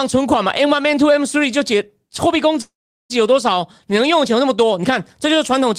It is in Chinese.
行存款嘛，M one, M two, M three 就解货币供给有多少，你能用的钱有那么多。你看，这就是传统